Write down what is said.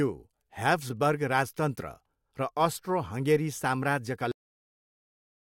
Habsburg राजतन्त्र र Austro Hungary साम्राज्यका